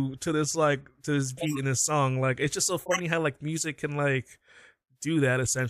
to this like to this beat in this song. Like it's just so funny how like music can like do that essentially.